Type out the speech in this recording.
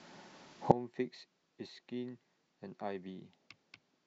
Home Fix It's Skin and AIBI